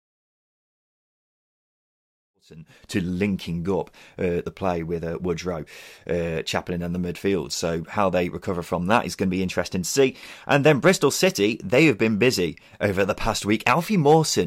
not ideal, is it? Because he was so important to linking up uh, the play with uh, Woodrow, uh, Chaplin, and the midfield. So how they recover from that is going to be interesting to see. And then Bristol City, they have been busy over the past week. Alfie Mawson